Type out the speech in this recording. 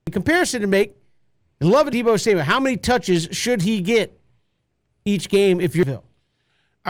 big comparison to make. I'd love it to Deebo Samuel. How many touches should he get each game if you're Jacksonville? I